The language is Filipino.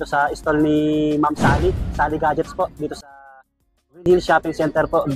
sa stall ni Ma'am Sally. Sally Gadgets po, dito sa Green Hill Shopping Center po,